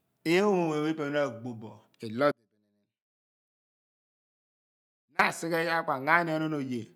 eomopho ipe pho na gbo bo ilo asi ghi yaar ku aughaani onon oye